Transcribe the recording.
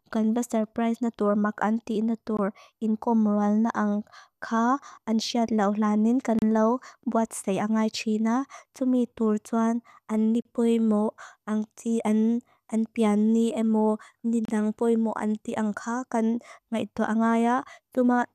kan ba surprise natur, mak an ti natur. In comoral na ang ka ansiat lawlanin kan law buat say angay China. Tumitur tuan ani poi mo ang ti, an piani emo, nidang poi mo an ti ang ka kan ngay tu angaya. Tumatuan